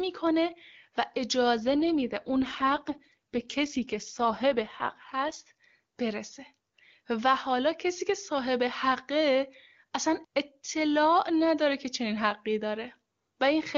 میکنه و اجازه نمیده اون حق به کسی که صاحب حق هست برسه و حالا کسی که صاحب حقه اصلا اطلاع نداره که چنین حقی داره و این